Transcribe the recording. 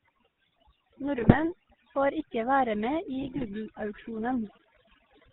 Nordmenn får ikke være med i Google-auksjonen.